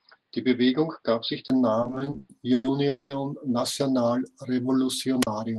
Die Bewegung gab sich den Namen "Union Nacional Revolucionario".